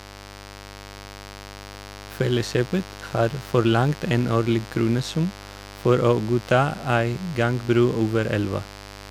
Felleskjøpet har forlangt en årlig kronesum for å godta ei gangbru over elva.